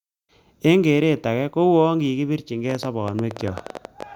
Eng keret ake kouyo kikibirchinikei sobonwekchok